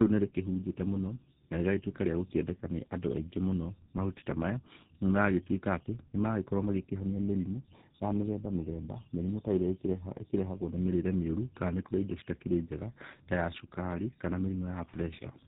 rĩu nĩrĩkĩhunjĩte mũno, na rĩgatuĩka rĩa gũkĩendeka nĩ andũ aingĩ mũno. Mahuti ta maya, nĩmaragĩtuĩka atĩ, nĩmaragĩkorũo magĩkĩhonia mĩrimũ, ya mĩthemba mĩthemba, mĩrimũ ta ĩrĩa ĩkĩreha, ĩkĩrehagũo nĩ mĩrĩre mĩũru, kana nĩ kũrĩa indo iria citakĩrĩ njega, ta ya cukari, kana mĩrimũ ya pressure.